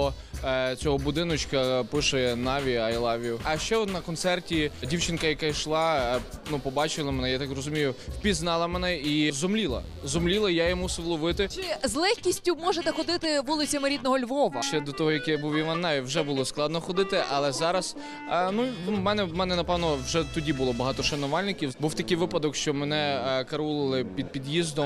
е, цього будиночка пише Наві I love you. А ще на концерті дівчинка, яка йшла, е, ну побачила мене, я так розумію, впізнала мене і зумліла. Зумліла, я її мусив ловити. Чи з легкістю можете ходити вулицями рідного Львова? Ще до того, як я був Іван Наві, вже було було складно ходити, але зараз е, ну в мене в мене напевно вже тоді було багато шанувальників. Був такий випадок, що мене е, караулили під під'їздом